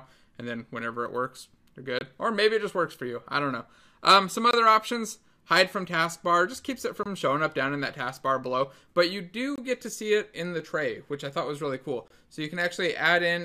and then whenever it works, they're good. Or maybe it just works for you. I don't know. Um, some other options. Hide from taskbar just keeps it from showing up down in that taskbar below, but you do get to see it in the tray, which I thought was really cool. So you can actually add in